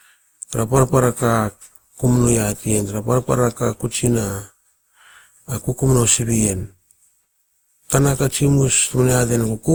tra parpara ka kumnu yati ian tra parpara ka kutsina kukomno sbi yen. Tanaka tsimus temne yaten guku